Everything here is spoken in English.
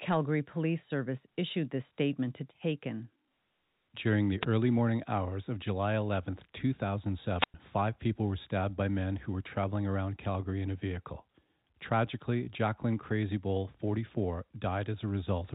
Calgary Police Service issued this statement to Taken. During the early morning hours of July 11, 2007, five people were stabbed by men who were traveling around Calgary in a vehicle. Tragically, Jacqueline Crazy Bull, 44, died as a result